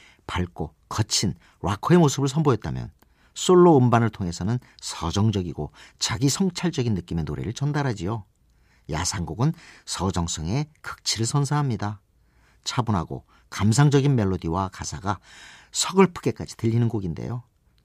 밝고 거친 락커의 모습을 선보였다면 솔로 음반을 통해서는 서정적이고 자기 성찰적인 느낌의 노래를 전달하지요. 야상곡은 서정성의 극치를 선사합니다. 차분하고 감상적인 멜로디와 가사가 서글프게까지 들리는 곡인데요.